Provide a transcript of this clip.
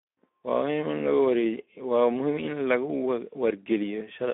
Waa muhiim in lagu wargeliyo